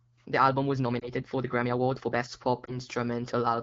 The album was nominated for the Grammy Award for Best Pop Instrumental